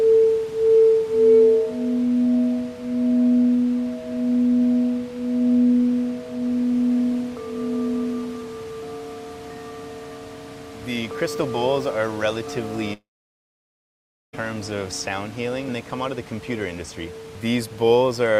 Crystal bowls are relatively terms of sound healing. They come out of the computer industry. These bowls are